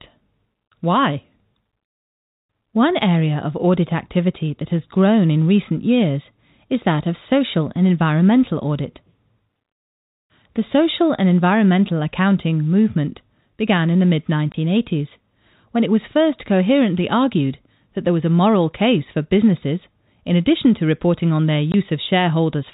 Why? One area of audit activity that has grown in recent years is that of social and environmental audit. The social and environmental accounting movement began in the mid 1980s, when it was first coherently argued that there was a moral case for businesses, in addition to reporting on their use of shareholders'